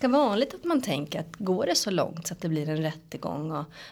vanligt att man tänker att går det så långt så att det blir en rättegång och det